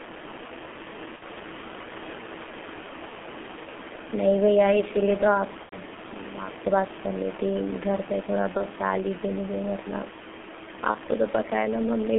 नहीं भैया इसीलिए तो आपको आपसे बात करनी थी घर पे थोड़ा बचा लीजिए मुझे वरना आपको तो पता है ना मम्मी